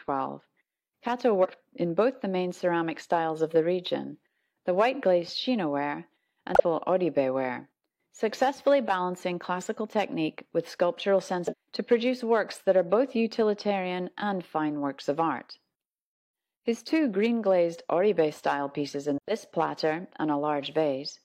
Kato worked in both the main ceramic styles of the region, the white glazed shino ware and playful oribe ware, successfully balancing classical technique with sculptural sensibilities to produce works that are both utilitarian and fine works of art. His two green glazed Oribe style pieces in this platter and a large vase,